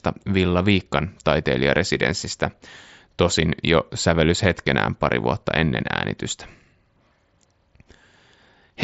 Villa Viikkan taiteilijaresidenssistä, tosin jo sävellyshetkenään pari vuotta ennen äänitystä.